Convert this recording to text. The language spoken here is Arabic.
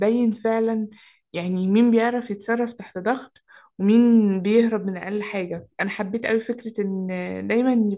بتبين فعلا يعني مين بيعرف يتصرف تحت ضغط ومين بيهرب من أقل حاجة أنا حبيت أوي فكرة إن دايما